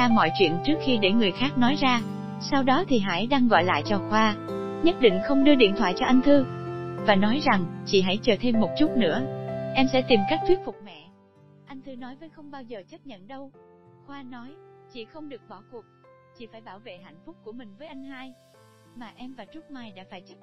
ra mọi chuyện trước khi để người khác nói ra. Sau đó thì Hải đang gọi lại cho Khoa. Nhất định không đưa điện thoại cho anh Thư. Và nói rằng, chị hãy chờ thêm một chút nữa. Em sẽ tìm cách thuyết phục mẹ. Anh Thư nói với không bao giờ chấp nhận đâu. Khoa nói, chị không được bỏ cuộc. Chị phải bảo vệ hạnh phúc của mình với anh hai. Mà em và Trúc Mai đã phải chấp